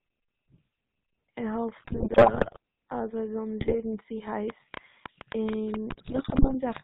ס'העלפן די, אז זיי זאלן נישט ווערן צו הייס, און נאך א באנטש זאכן